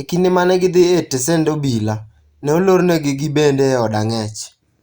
E kinde mane gidhi e tesend obila, ne olornegi gibende e od ang'ech.